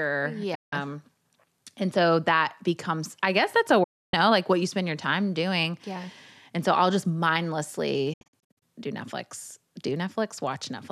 sure. Yeah. Um, and so that becomes, I guess that's a know, like what you spend your time doing. Yeah. And so I'll just mindlessly do Netflix, do Netflix, watch Netflix.